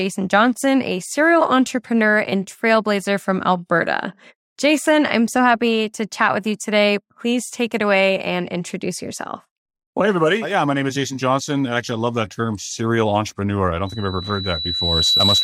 Jason Johnson, a serial entrepreneur and trailblazer from Alberta. Jason, I'm so happy to chat with you today. Please take it away and introduce yourself. Well, hey, everybody. Yeah, my name is Jason Johnson. Actually, I love that term, serial entrepreneur. I don't think I've ever heard that before. So I must